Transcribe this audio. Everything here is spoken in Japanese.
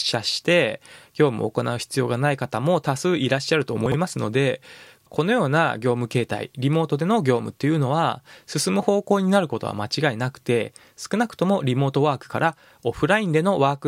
社して業務を行う必要がない方も多数いらっしゃると思いますのでこのような業務形態リモートでの業務っていうのは進む方向になることは間違いなくて少なくともリモートワークからオフラインでのワーク